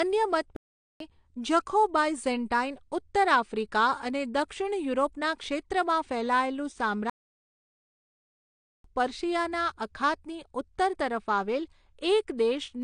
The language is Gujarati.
અન્ય મત જખો બાયઝૅન્ટાઈન ઉત્તર આફ્રિકા અને દક્ષિણ યુરોપના ક્ષેત્રમાં ફેલાયેલું સામ્રાજ્ય પર્શિયાના અખાતની ઉત્તર તરફ આવેલ એક દેશ